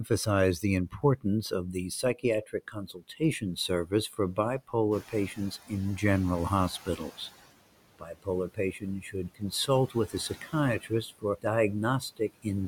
emphasize the importance of the psychiatric consultation service for bipolar patients in general hospitals. Bipolar patients should consult with a psychiatrist for diagnostic